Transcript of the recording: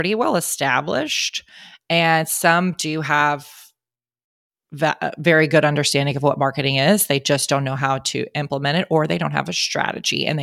well established and some do have va- uh, very good understanding of what marketing is. They just don't know how to implement it or they don't have a strategy and